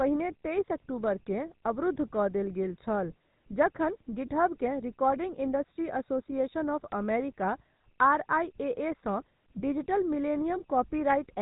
पहिने तेइस अक्टूबरकेँ अवरुद्ध कऽ देल गेल छल, जखन गिटहबकेँ recording industry association of America, आरआईएएसँ डिजिटल मिलेनियम कॉपीराइट